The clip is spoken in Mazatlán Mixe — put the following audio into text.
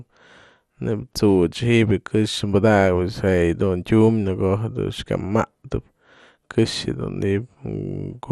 neib t'such ji'ib du këxë padaka'ap pues jue yë dun tyumbë në ko'o dun kyamatëp këxë ji'ib mkubi'iw